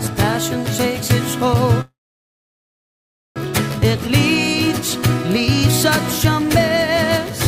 as passion takes its hold, it leaves, leaves such a mess.